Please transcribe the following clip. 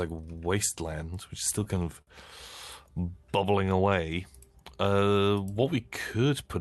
like, wasteland, which is still kind of bubbling away. Uh, what we could put